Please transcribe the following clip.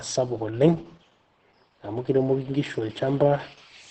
sapuk oleng. Amu kiremoki nkishu olchamba